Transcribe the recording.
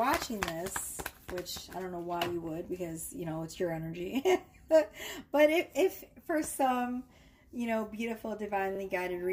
watching this, which I don't know why you would because, you know, it's your energy. but if, if for some you know, beautiful, divinely guided